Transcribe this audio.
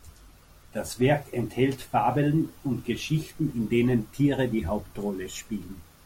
Das Werk enthält Fabeln und Geschichten, in denen Tiere die Hauptrolle spielen.